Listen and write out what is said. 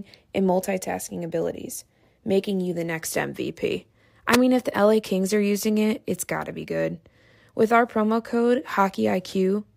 and multitasking abilities, making you the next MVP. I mean, if the LA Kings are using it, it's gotta be good. With our promo code HockeyIQ,